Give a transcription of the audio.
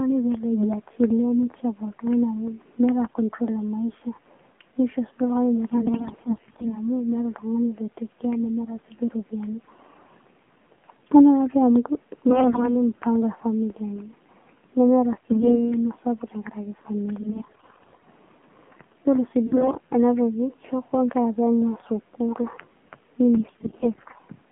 pee elo aijiachilia neichapa oltung'ani amu meeta control emaisha, neisho sii oltung'ani metaa meeta Maisha sidai amu meeta oltung'ani oitake care nemeeta sii duo iropiyiani. Ketorronok naaduo amu meeta oltung'ani mpang'o efamili enye, neemeta sii duo eng'eno SAPUK tengaraki familia. Yielo sii duo ena toki keisho nimisbehave.